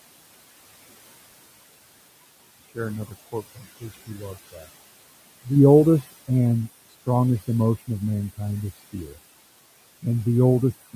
I share another quote from H.P. Lovecraft The oldest and strongest emotion of mankind is fear, and the oldest